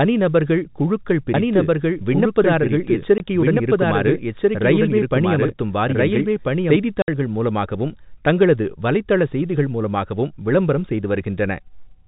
தனிநபர்கள், குழுக்கள் பிரித்து விண்ணப்பதாரர்கள் எச்சரிக்கையுடன் இருக்குமாறு ரயில்வே பணி அமர்த்தும் வாரியங்கள், செய்தித்தாள்கள் மூலமாகவும் தங்களது வலைத்தள செய்திகள் மூலமாகவும் விளம்பரம் செய்து வருகின்றன.